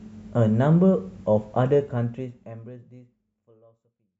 a number of other countries embrace this philosophy